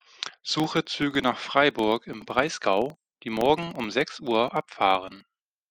Suche Züge nach Freiburg im Breisgau, die morgen um sechs Uhr abfahren.